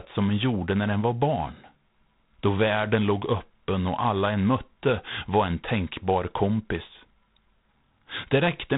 som en gjorde när en var barn. Då världen låg öppen och alla en mötte var en tänkbar kompis. Det räckte